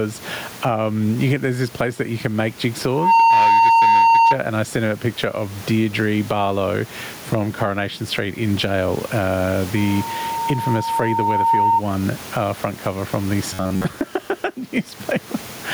um, you get there's this place that you can make jigsaws. Uh, you just send them a picture, and I sent him a picture of Deirdre Barlow from Coronation Street in jail, uh, the infamous Free the Weatherfield one uh, front cover from the Sun newspaper.